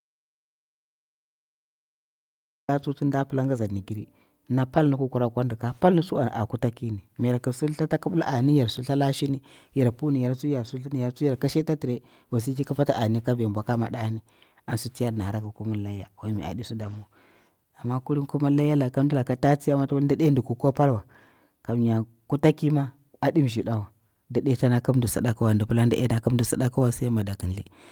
bila tsuwa tin nda pila kiza nijiri, pal ki kura akwa dika, pal ni tsuwa a kutaki, ta kibila ani yara sultala shini, yar pu a yaru sultala shini, yar pu a yaru tsuwa yar sulta, yar kashi ta a tray, wasiki fati a ni njir vi a bwa kamadanga. Amma ƙulin kumir layya laka, mdilaka ta tsiyari ma ta pila nɗa ɗe dikku ko palwa, kamnya kutaki ma adiya mshiɗawa, nɗa pila nɗi pila sai mi mji na vi ki